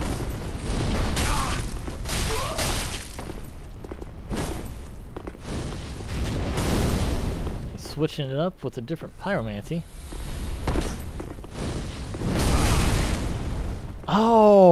Switching it up with a different pyromancy. Oh,